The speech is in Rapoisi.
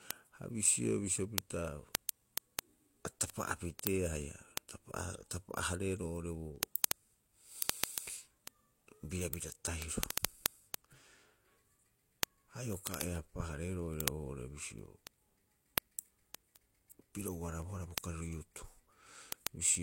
Ha bisio, bisio pita atapa'a piteea haia tapa'a- tapa'a- hareeroo oo'ore bo birabira tahiro. Ha ioka eapaa- hareero oiraba oo'ore bisio, piro ubarabohara bo kariro youth, bisio